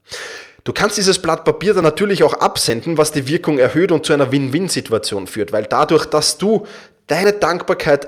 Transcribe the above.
Du kannst dieses Blatt Papier dann natürlich auch absenden, was die Wirkung erhöht und zu einer Win-Win-Situation führt, weil dadurch, dass du deine Dankbarkeit